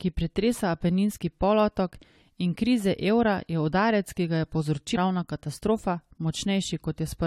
ki pretresa Apeninski polotok, in krize evra, je udarec, ki ga je povzročila naravna katastrofa, močnejši, kot je